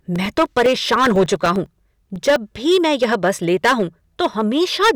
मैं तो परेशान हो चुका हूँ! जब भी मैं यह बस लेता हूँ तो हमेशा